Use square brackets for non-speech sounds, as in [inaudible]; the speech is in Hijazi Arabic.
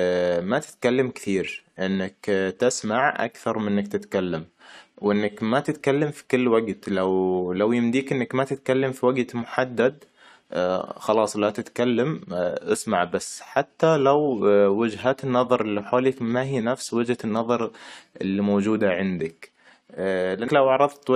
ما تتكلم كثير إنك تسمع اكثر من إنك تتكلم وإنك ما تتكلم في كل وقت لو- لو يمديك إنك ما تتكلم في وقت محدد خلاص لا تتكلم إسمع بس حتى لو وجهات النظر اللي حولك ما هي نفس وجهة النظر اللي موجودة عندك. [hesitation] لإنك لو عرفت